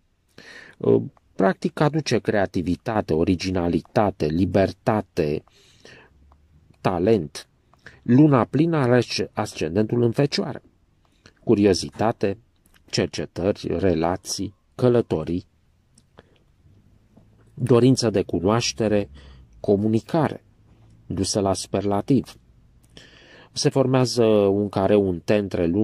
Uh, practic aduce creativitate, originalitate, libertate, talent. Luna plină are ascendentul în fecioară. Curiozitate, cercetări, relații, călătorii, dorință de cunoaștere, comunicare, dusă la sperlativ. Se formează un care înte între